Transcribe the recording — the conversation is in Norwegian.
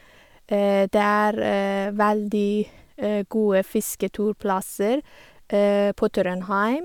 Det er veldig gode fisketurplasser på Trondheim.